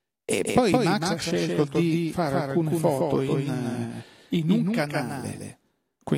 E poi Max ha scelto di fare alcune foto in, eh, in un canale, quindi